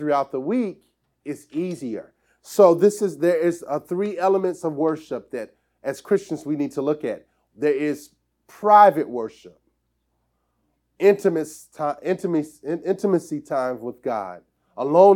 throughout the week, it's easier. So this is there is a three elements of worship that as Christians we need to look at. There is private worship, intimacy time with God, alone